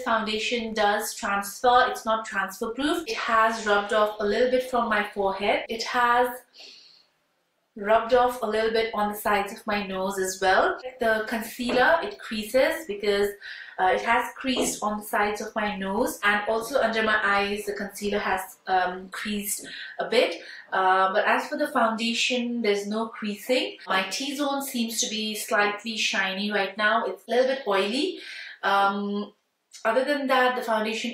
foundation does transfer, it's not transfer proof. It has rubbed off a little bit from my forehead. It has rubbed off a little bit on the sides of my nose as well. The concealer, it creases because uh, it has creased on the sides of my nose and also under my eyes the concealer has um, creased a bit. Uh, but as for the foundation, there's no creasing. My T-zone seems to be slightly shiny right now. It's a little bit oily. Um, other than that, the foundation